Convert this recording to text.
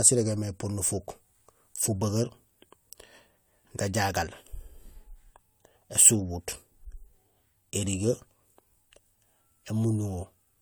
nak sirégén mé épuur nufuk fubegeer gajagal ésubuut érigee émunduŋo